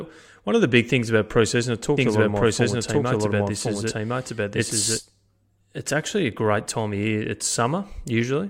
one of the big things about pre-season, I've talked to a lot of my former teammates about this, is that it's it's actually a great time of year. It's summer usually.